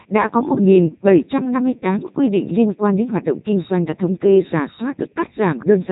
đã có 1.758 quy định liên quan đến hoạt động kinh doanh đã thống kê giả soát được cắt giảm đơn giản